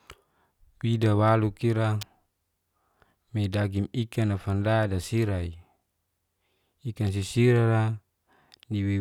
wida walo ira medagim ikan la fanda dasira'i. Ikan sisirara niwewe